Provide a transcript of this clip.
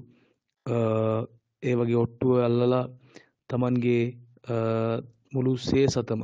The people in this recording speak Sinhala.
ඒ වගේ ඔට්ටු අල්ලලා තමන්ගේ මුළු සේසතම